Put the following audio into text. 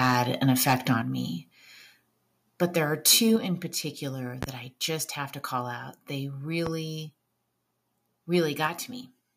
had an effect on me. But there are two in particular that I just have to call out. They really, really got to me.